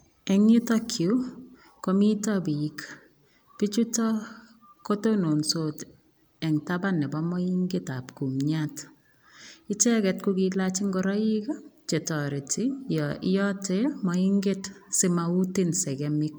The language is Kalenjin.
Eng yutokyu komito piik pichuto kotononsot eng taban nebo moinget ab kumyat icheget ko kiilach ngoroik chetoreti yo iyote moinget simautin segik